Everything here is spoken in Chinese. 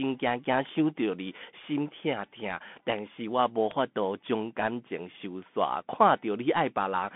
心惊惊，想掉你心痛痛，但是我无法度将感情收煞，看到你爱别人，